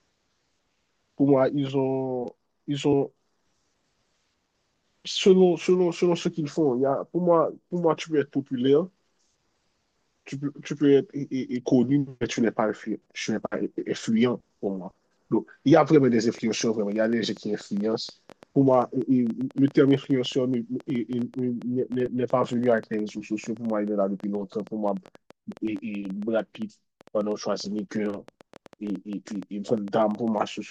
pour moi, ils ont, ils ont, selon, selon, selon ce qu'ils font, il y a, pour moi, pour moi, tu peux être populaire, Tu peux, tu peux être é- é- connu, mais tu n'es pas, influ- tu n'es pas influent pour moi. Donc, il y a vraiment des influenceurs, vraiment. Il y a des gens qui influencent. Pour moi, et- et le terme influenceur ne- et- et- n'est n'est- n'est pas venu avec les réseaux sociaux. Pour moi, il est là depuis longtemps. Pour moi, et, et Brad Pitt, pendant Schwarzenegger, et, et, et, et Van Damme, pour moi, ce- ce-